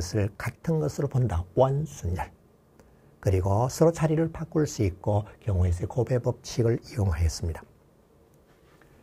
것을 같은 것으로 본다. 원순열. 그리고 서로 자리를 바꿀 수 있고 경우에서 고배 법칙을 이용하였습니다.